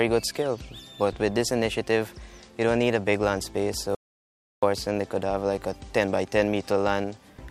good skill. But with this initiative, you don't need a big land space. So person, they could have like a 10 by 10 meter land.